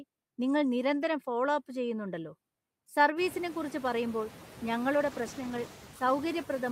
നിങ്ങൾ നിരന്തരം follow up ചെയ്യുന്നുണ്ടല്ലോ, സർവീസിനെക്കുറിച്ച് പറയുമ്പോൾ, ഞങ്ങളുടെ പ്രശ്നങ്ങൾ സൗകര്യപ്രദമായി